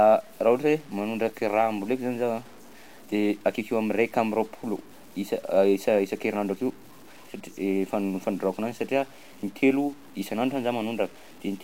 Raha ohatra hoe manondraka raha amboleko zany za de akekeo am'raika amby roapolo isa- isa- isan-kerignandro akeo satr- e fano- fanondrahako anazy satria intelo isan'andro zany zaho manondraka de intelo